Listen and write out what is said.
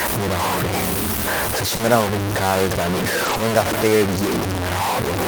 ni raubeñ sa china ruabeñ cald ra nic huen gac teeb lliñga ruabeñ